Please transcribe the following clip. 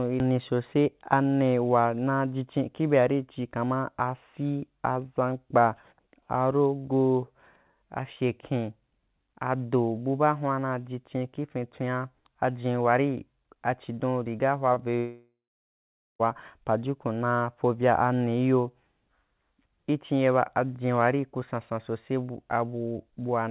nyi ni sose ane wana ji chin i beari chikama asi aʒankpa aroho afyeken ado bu baa huan na jichin ki fintswian ajin wari a chidan riga hwavo iyo wa pajukun na fobya aneya i chinye ba ayen wari ku sansan sose, bu abu bu a